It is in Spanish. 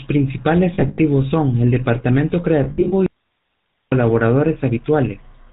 principales activos son, el departamento creativo y colaboradores habituales.